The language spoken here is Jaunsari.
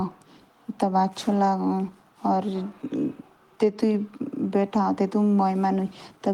अच्छे